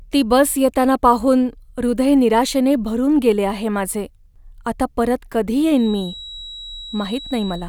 ती बस येताना पाहून हृदय निराशेने भरून गेले आहे माझे. आता परत कधी येईन मी माहित नाही मला.